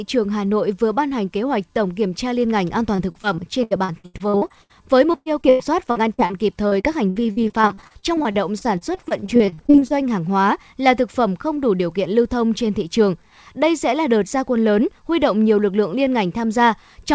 trường Hà Nội vừa ban hành kế hoạch tổng kiểm tra liên ngành an toàn thực phẩm trên địa bàn thành phố, với mục tiêu kiểm soát và ngăn chặn kịp thời các hành vi vi phạm trong hoạt động sản xuất vận chuyển, kinh doanh hàng hóa là thực phẩm không đủ điều kiện lưu thông trên thị trường. Đây sẽ là đợt gia quân lớn, huy động nhiều lực lượng liên ngành tham gia. Trong